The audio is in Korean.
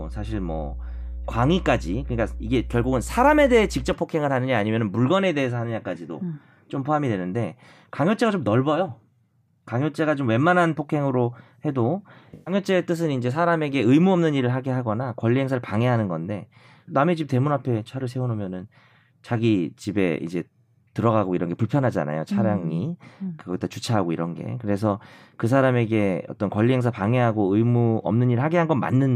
사실 뭐광이까지 그러니까 이게 결국은 사람에 대해 직접 폭행을 하느냐 아니면 물건에 대해서 하느냐까지도 음. 좀 포함이 되는데 강요죄가 좀 넓어요. 강요죄가 좀 웬만한 폭행으로 해도 강요죄의 뜻은 이제 사람에게 의무 없는 일을 하게 하거나 권리 행사를 방해하는 건데 남의 집 대문 앞에 차를 세워놓으면은 자기 집에 이제 들어가고 이런 게 불편하잖아요. 음. 차량이 음. 그것다 주차하고 이런 게 그래서 그 사람에게 어떤 권리 행사 방해하고 의무 없는 일을 하게 한 건 맞는데